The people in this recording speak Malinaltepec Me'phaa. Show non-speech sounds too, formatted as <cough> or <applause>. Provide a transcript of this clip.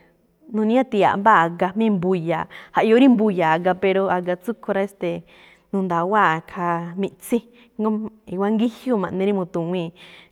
<hesitation> nu̱ni̱ꞌñáti̱ya̱a̱ꞌ mbáa a̱ga mí mbuya̱a̱, jaꞌyoo rí mbuya̱a̱ a̱ga, pero a̱ga tsúꞌkho̱ rá, e̱ste̱e̱, nu̱nda̱wáa̱ khaa miꞌtsín. Nun, i̱wa̱á ngíjyúu ma̱ꞌne rú mu̱tuwii̱n,